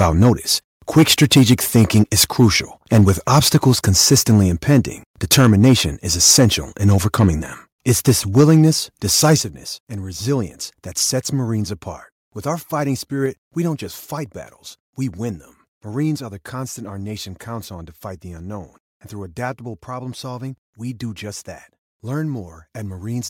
without notice, quick strategic thinking is crucial. And with obstacles consistently impending, determination is essential in overcoming them. It's this willingness, decisiveness, and resilience that sets Marines apart. With our fighting spirit, we don't just fight battles, we win them. Marines are the constant our nation counts on to fight the unknown. And through adaptable problem solving, we do just that. Learn more at